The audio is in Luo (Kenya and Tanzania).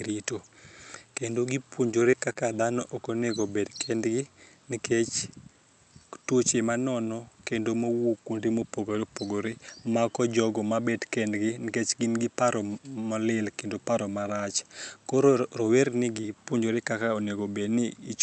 irito kendo gipuonjore kaka dhano okonego bed kendgi nikech tuoche manono kendo mowuok kuonde mopogore opogore mako jogo mabet kendgi nkech gin gi paro molil kendo paro marach. Koro rowernigi puonjore kaka onegobedni